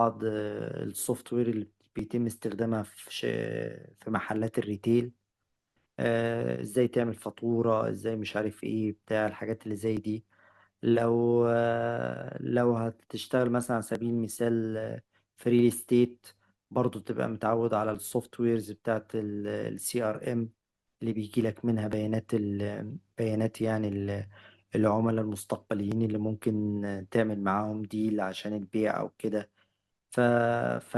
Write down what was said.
ببعض السوفت وير اللي بيتم استخدامها في ش- في محلات الريتيل آه، ازاي تعمل فاتورة ازاي مش عارف ايه بتاع الحاجات اللي زي دي لو آه، لو هتشتغل مثلا على سبيل المثال آه، في ريل استيت برضه تبقى متعود على السوفت ويرز بتاعت السي ار ام اللي بيجي لك منها بيانات ال- بيانات يعني ال- العملاء المستقبليين اللي ممكن آه، تعمل معاهم ديل عشان البيع او كده ف...